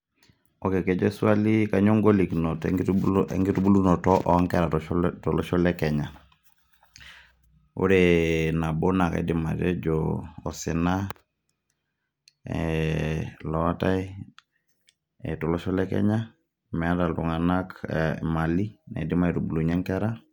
ore kejo swali, kanyioo ngolikinot enkitubulunot onkera tolosho le kenya . ore nabo naa kaidim atejo osina ,ee lootae tolosho le kenya , meeta iltunganak mali naidim aitubulunyie inkera